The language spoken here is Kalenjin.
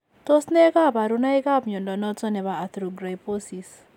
Tos nee kabarunaik ab mnyondo noton nebo Arthrogryposis ?